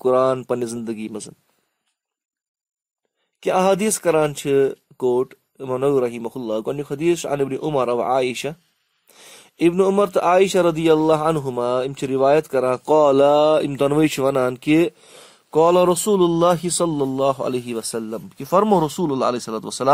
قرآن پنٛنہِ زندگی منٛز کہِ احادیٖث کَران چھِ کوٹ وَنو رحیٖم اللہ گۄڈنیُک حدیٖث چھُ ابنِ عمر او عایشہ ابن عمر تہٕ عایشہ رضی اللہ عنہما یِم چھِ رِوایت کَران کالا یِم دۄنوَے چھِ وَنان کہِ قال رسول اللہ صلی اللہ علیہ وسلم کہ فرما رسول اللہ علیہ